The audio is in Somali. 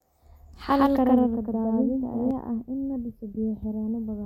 Xalka rarka daadinta ayaa ah in la dhiso biyo-xireenno badan.